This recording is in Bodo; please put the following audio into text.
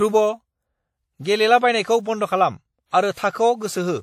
ध्रुव, गेलेलाबायनायखौ बन्द खालाम आरो थाखोआव गोसो हो!